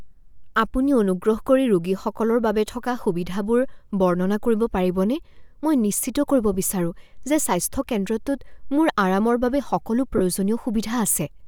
আপুনি অনুগ্ৰহ কৰি ৰোগীসকলৰ বাবে থকা সুবিধাবোৰ বৰ্ণনা কৰিব পাৰিবনে? মই নিশ্চিত কৰিব বিচাৰো যে স্বাস্থ্য কেন্দ্ৰটোত মোৰ আৰামৰ বাবে সকলো প্ৰয়োজনীয় সুবিধা আছে।